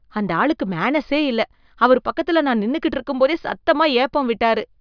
அந்த ஆளுக்கு மேனர்ஸே இல்லை. அவரு பக்கத்துல நான் நின்னுக்கிட்டு இருக்கும்போதே சத்தமா ஏப்பம் விட்டாரு.